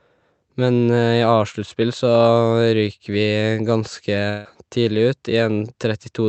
Men i A-sluttspill så røyk vi ganske tidlig ut i en